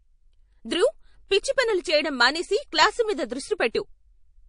ధృవ్, పిచ్చి పనులు చేయడం మానేసి, క్లాసు మీద దృష్టి పెట్టు!